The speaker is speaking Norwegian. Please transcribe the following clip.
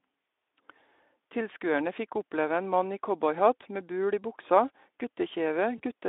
Tilskuerne fikk oppleve en mann i cowboy-hatt, med bul i buksa , guttekjeve,